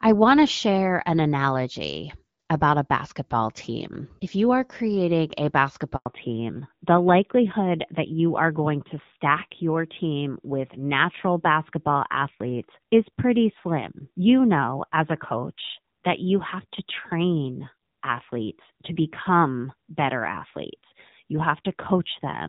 I want to share an analogy about a basketball team. If you are creating a basketball team, the likelihood that you are going to stack your team with natural basketball athletes is pretty slim. You know, as a coach, that you have to train athletes to become better athletes. You have to coach them,